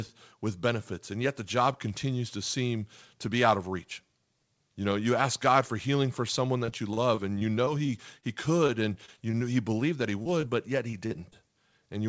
with benefits, and yet the job continues to seem to be out of reach. You know, you ask God for healing for someone that you love, and you know He He could, and you knew He believed that He would, but yet He didn't. And you